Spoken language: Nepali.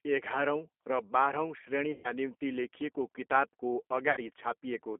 एघारौँ र बाह्रौँ श्रेणीका निम्ति लेखिएको किताबको अगाडि छापिएको